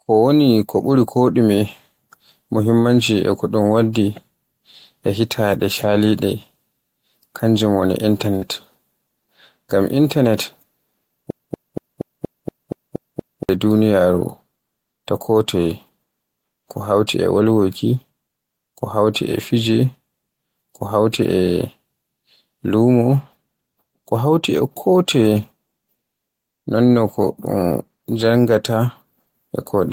Ko woni ko ɓuri koɗume muhimmanci e ko un waddi e hitande caliɗe, kanjum woni intanet, ngam intanet duniyaaru ta kotoye ko hawti e wolwuki, ko hawti e fijo, ko hawti lumo, ko hawti e kotoye, non no ɗun jannga ta e